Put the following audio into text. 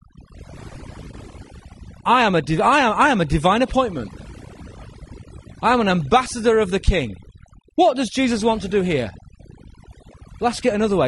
I am, a div- I, am, I am a divine appointment. I am an ambassador of the King. What does Jesus want to do here? Let's get another way.